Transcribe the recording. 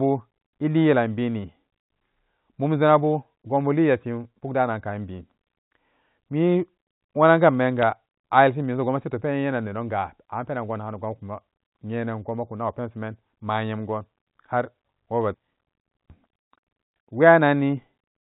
bu iliyalan beni muzanabu gobu liyel shin puk da kanan be we wan an gambe ga mavamgun wobe wayannanni